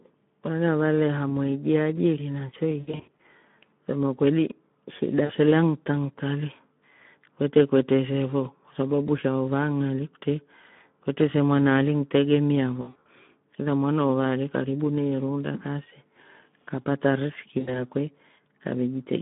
vana valehamua ijiajiri na choiki. kusema ukweli shida silya ntanta le kwetre kwetre se fo kwasababu sha uvang'aali kutre. kwetre mwana ali ntegemea fo kila mwana uvaali karibu neruunda kasi kapata riski yakwe kavejigemea